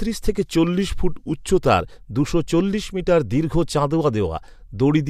থেকে চল্লিশ ফুট উচ্চতার দুশো চল্লিশ মিটার দীর্ঘ চাঁদোয়া দেওয়া, দড়ি